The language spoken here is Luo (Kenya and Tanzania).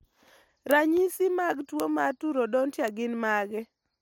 Ranyisi mag tuo mar Taurodontia gin mage?